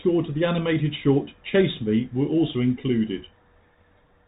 score to the animated short "Chase Me" were also included.